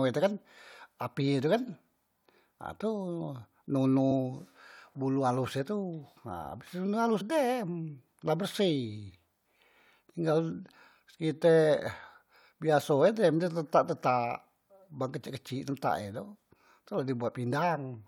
e kan api tu kan, ha tu nunu bulu alus e tu, ha bes nunu bulu alus tu dem la berseh tinggal kite e biaso e di tetak- tetak bang kecik- kecik tentak e tu, tu la di buat pindang